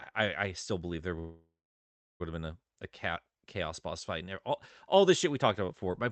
I, I still believe there would have been a, a cat chaos boss fight and all, all this shit we talked about before. My